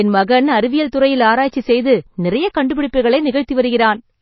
என் மகன் அறிவியல் துறையில் ஆராய்ச்சி செய்து நிறைய கண்டுபிடிப்புகளை நிகழ்த்தி வருகிறான் .